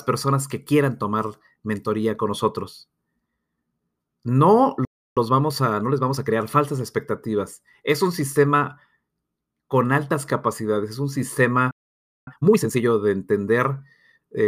personas que quieran tomar mentoría con nosotros no los vamos a, no les vamos a crear falsas expectativas. Es un sistema con altas capacidades, es un sistema muy sencillo de entender,